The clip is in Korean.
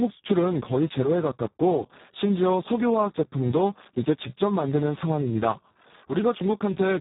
수출은 거의 제로에 가깝고 심지어 석유화학 제품도 이제 직접 만드는 상황입니다. 우리가 중국한테